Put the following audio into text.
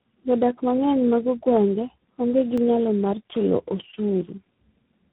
jodak mang'eny mag gwenge onge g nyalo mar chulo osuru